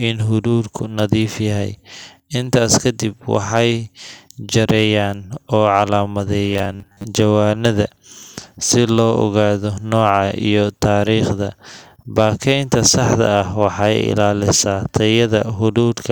in hadhuudhku nadiif yahay. Intaas kadib, waxay jareeyaan oo calaamadeeyaan jawaanada si loo ogaado nooca iyo taariikhda. Baakaynta saxda ah waxay ilaalisaa tayada hadhuudhka